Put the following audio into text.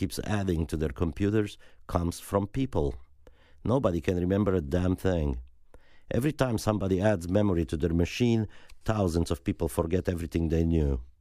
keeps adding to their computers comes from people. Nobody can remember a damn thing. Every time somebody adds memory to their machine, thousands of people forget everything they knew.